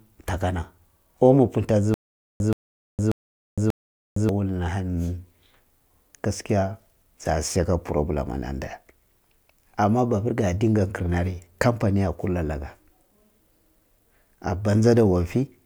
takana. Omo punta ji wul ni ahani gaskiya ja siya ka problem ana ndye amma babir ka din ga kir na ri kah anni ah kulla ana na gia akan ja da wofi